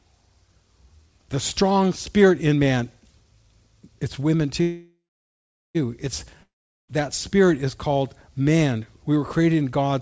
The strong spirit in man, it's women too. It's that spirit is called man we were created in God's